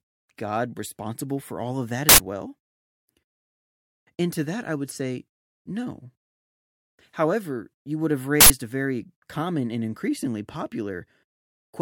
God responsible for all of that as well? And to that, I would say, no. However, you would have raised a very common and increasingly popular